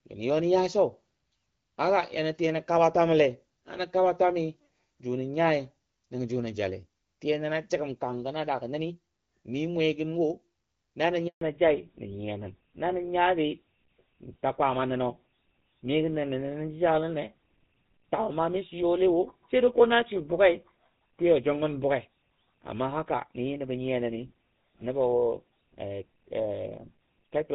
nə yoso yanə. ti nə kabale jʊnə nyai jʊ nə jalai tiya nən a jəgəm kangəna dagə nəni gə mi mmwegən wo na nə nən nyiya nən, na nə nyabi nə ta kwaama bənɔ, mi gə nə nənen jijalən ne twamɔ ma mishi yɔlewo, sai dai la swi bugei ti ya jungən buge, amma haka nə nyi nəbɔ nəne nəni nəbo kətəlam